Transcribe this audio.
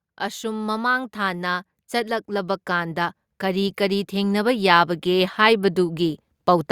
ꯑꯁꯨꯝ ꯃꯃꯥꯡ ꯊꯥꯅ ꯆꯠꯂꯛꯂꯕꯀꯥꯟꯗ ꯀꯔꯤ ꯀꯔꯤ ꯊꯦꯡꯅꯕ ꯌꯥꯕꯒꯦ ꯍꯥꯏꯕꯗꯨꯒꯤ ꯄꯥꯎꯇꯥꯛ